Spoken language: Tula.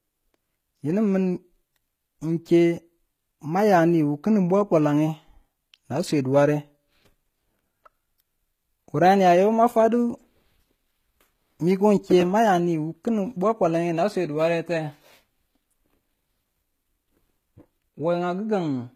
yinu min ng ke ma yaniwu kinan bwakwalane na swedu ware wureni ayo ma fwadu miko ng ke ma yaniwu kinan bwakwalane na swedu wareye we a gi̱gang,